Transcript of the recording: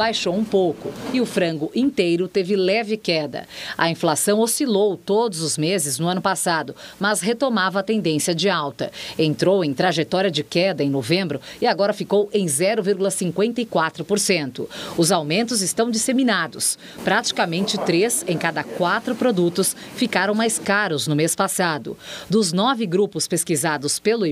baixou um pouco e o frango inteiro teve leve queda. A inflação oscilou todos os meses no ano passado, mas retomava a tendência de alta. Entrou em trajetória de queda em novembro e agora ficou em 0,54%. Os aumentos estão disseminados. Praticamente três em cada quatro produtos ficaram mais caros no mês passado. Dos nove grupos pesquisados pelo